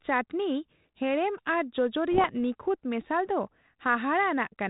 ᱶᱟᱹᱴᱱᱤ ᱦᱮᱲᱮᱢ ᱟᱨ ᱡᱚᱡᱚ ᱨᱮᱭᱟᱜ ᱱᱤᱠᱷᱩᱴ ᱢᱮᱥᱟᱞ ᱫᱚ ᱦᱟᱦᱟᱲᱟᱜ ᱟᱱᱟᱜ ᱠᱟᱱᱟ